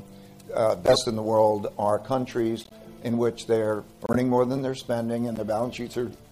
uh, best in the world are countries in which they're earning more than they're spending and their balance sheets are,